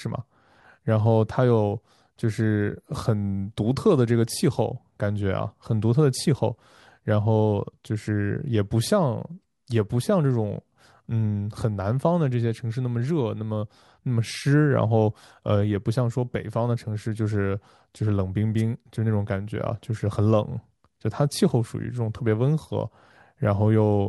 市嘛，然后它有就是很独特的这个气候感觉啊，很独特的气候，然后就是也不像也不像这种嗯很南方的这些城市那么热，那么那么湿，然后呃也不像说北方的城市就是就是冷冰冰，就那种感觉啊，就是很冷，就它气候属于这种特别温和，然后又